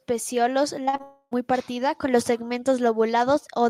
pecíolos, lámina muy partida, con los segmentos lobulados o